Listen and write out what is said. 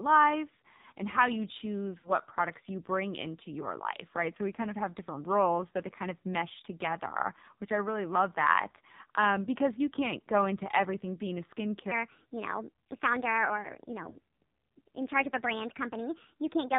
life and how you choose what products you bring into your life, right? So we kind of have different roles, but they kind of mesh together, which I really love that um, because you can't go into everything being a skincare, you know, founder or, you know, in charge of a brand company. You can't go